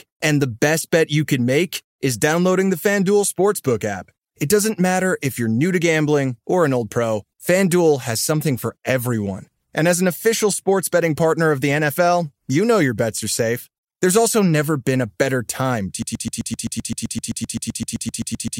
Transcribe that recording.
and the best bet you can make is downloading the FanDuel Sportsbook app. It doesn't matter if you're new to gambling or an old pro, FanDuel has something for everyone. And as an official sports betting partner of the NFL, you know your bets are safe. There's also never been a better time to to